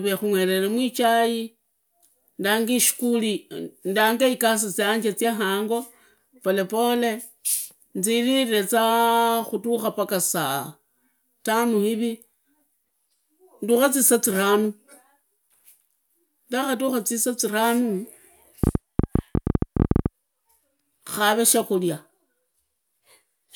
vya khung’wereremu ichai ndange igasi zyanje zya hango polepole, nzirirezaa khuduria mbaria saa tano hivi ndukhe zisaa zirana, ndakadukha zisaa ziranu, khavee shakhuria